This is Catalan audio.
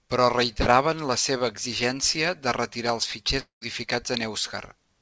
Però reiteraven la seva exigència de retirar els fitxers modificats en èuscar.